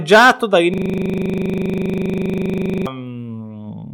pareggiato dall'inizio um,